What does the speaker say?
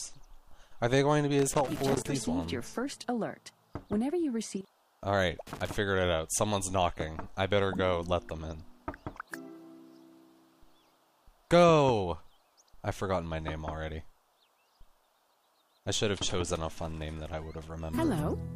Are they going to be as helpful as these ones? You just received your first alert. Whenever you receive... Alright, I figured it out. Someone's knocking. I better go let them in. Go! I've forgotten my name already. I should have chosen a fun name that I would have remembered. Hello,